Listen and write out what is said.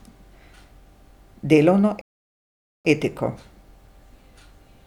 Delovno etiko.